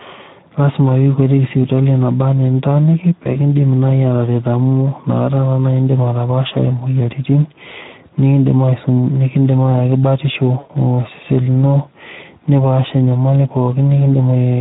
lasima peikuetiki sipitali enabaanaa enitaaniki peekindip naaji ataret amu inakata naaji indiip atapaashare imoyiaritin nikindim aayaki batisho osesen lino nipaash enyamali pookin nikindim